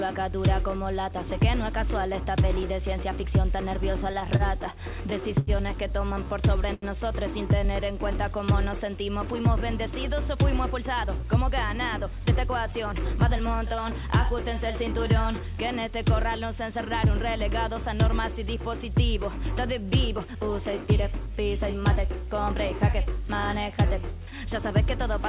cloaca dura, como lata. Sé que no es casual esta peli de ciencia ficción tan nerviosa las ratas. Decisiones que toman por sobre nosotros sin tener en cuenta cómo nos sentimos. Fuimos bendecidos o fuimos expulsados, como ganado. De esta ecuación va del montón, ajustense el cinturón. Que en este corral nos encerraron relegados a normas y dispositivos. Está de vivo, usa y tire, pisa y mate, compre y jaque, manejate. Ya sabes que todo